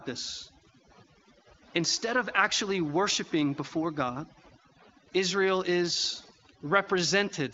this instead of actually worshiping before God, Israel is represented